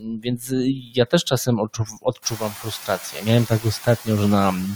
Więc ja też czasem odczuwam frustrację. Miałem tak ostatnio, że na